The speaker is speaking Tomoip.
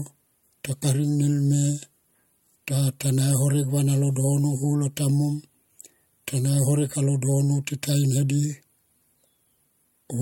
ta karing elme. Ta naha horek van alo ne dono holo ta mon holo ta mon ta na horek alo dono tita in hadi